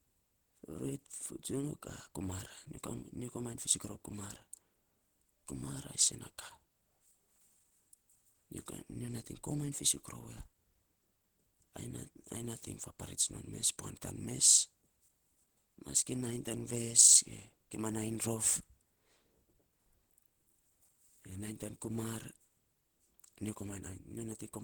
Orait, fo jo na kaa kumar, nyo kam komainy fiisok rou kumar, kumar a isen na kaa, nyo kan nyo kaa nating komainy fiisok rou ya. Ai ai nating faporits non, mes puan tan mes maski nainy tan ves ge gima nainy rof, ge nainy tan kumar, nyo komainy nai nyo nating